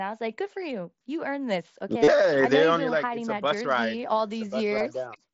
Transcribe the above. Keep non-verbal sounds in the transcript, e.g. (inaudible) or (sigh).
I was like, "Good for you! You earned this." Okay, yeah, I they only like hiding that jersey ride. all these years. (laughs)